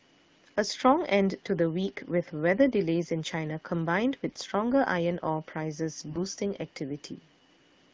a strong end to the week with weather delays in China combined with stronger iron ore prices boosting activity